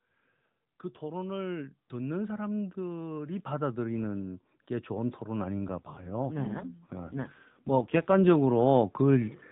그 토론을 듣는 사람들이 받아들이는 게 좋은 토론 아닌가 봐요. 네. 네. 네. 뭐 객관적으로 그걸